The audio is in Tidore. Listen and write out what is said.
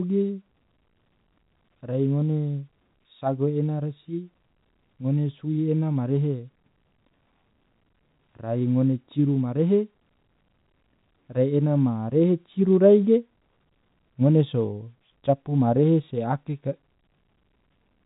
ge rai ngone sago ena rasi ngone sui ena marehe rai ngone ciru marehe rai ena marehe ciru rai ge ngone so capu marehe se ake